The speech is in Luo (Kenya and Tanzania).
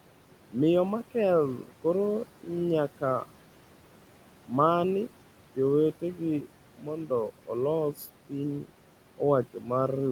Miyo Merkel koro nyaka many jowetegi mondo olos piny owacho mar